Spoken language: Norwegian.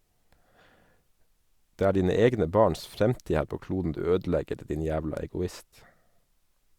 Det er dine egne barns fremtid her på kloden du ødelegger, din jævla egoist.